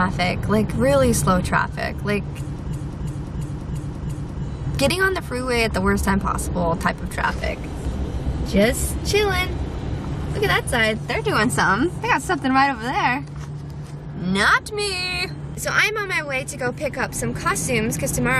traffic, like really slow traffic, like getting on the freeway at the worst time possible type of traffic. Just chilling. Look at that side. They're doing something. They got something right over there. Not me. So I'm on my way to go pick up some costumes because tomorrow